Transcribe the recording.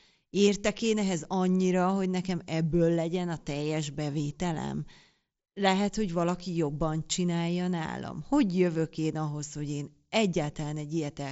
Értek én ehhez annyira, hogy nekem ebből legyen a teljes bevételem? lehet, hogy valaki jobban csinálja nálam. Hogy jövök én ahhoz, hogy én egyáltalán egy ilyet